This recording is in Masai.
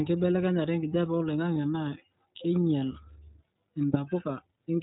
enkibelekenya enkijape oloingangi na keinyar intapuka